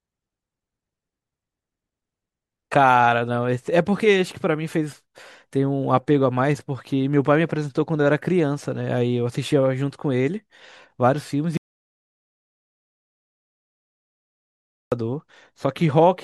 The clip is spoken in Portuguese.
Cara, não. esse- É porque acho que pra mim fez. Tem um apego a mais, porque meu pai me apresentou quando eu era criança, né? Aí eu assistia junto com ele vários filmes, Lutador. Só que Rock